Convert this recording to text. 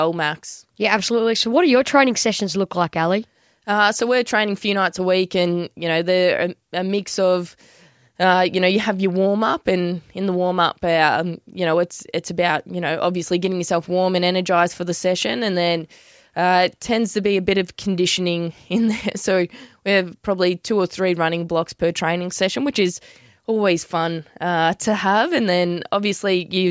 well max yeah absolutely so what do your training sessions look like ellie uh, so we're training a few nights a week and you know they're a, a mix of uh, you know, you have your warm up, and in the warm up, um, you know, it's it's about you know obviously getting yourself warm and energized for the session, and then uh, tends to be a bit of conditioning in there. So we have probably two or three running blocks per training session, which is always fun uh, to have. And then obviously you're